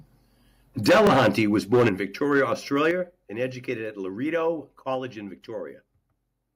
Delahunty was born in Victoria, Australia and educated at Loreto College, in Victoria.